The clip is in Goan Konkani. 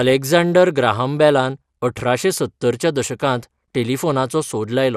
अलेकझांडर ग्रॅहम बेलान अठराशें सत्तर च्या दशकांत टेलिफोनाचो सोद लायलो.